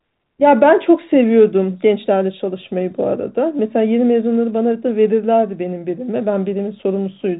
Ya ben çok seviyordum gençlerle çalışmayı bu arada. Mesela yeni mezunları bana da verirlerdi benim birime. Ben birimin sorumlusuydum.